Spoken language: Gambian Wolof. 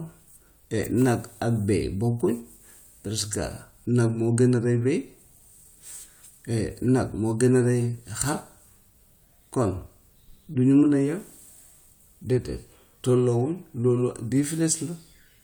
te nag ak bëy bokkuñ, presque nag moo gën a rëy bëy te nag moo gën a rëy xar, kon du ñu mun a yem déedéet tolloowuñ loolu difference la